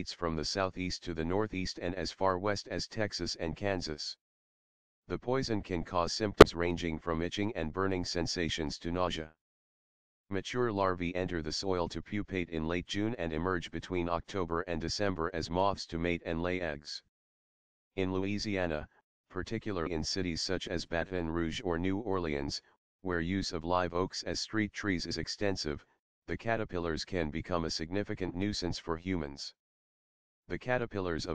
from the southeast to the northeast and as far west as Texas and Kansas. The poison can cause symptoms ranging from itching and burning sensations to nausea. Mature larvae enter the soil to pupate in late June and emerge between October and December as moths to mate and lay eggs. In Louisiana, particularly in cities such as Baton Rouge or New Orleans, where use of live oaks as street trees is extensive, the caterpillars can become a significant nuisance for humans. The caterpillars of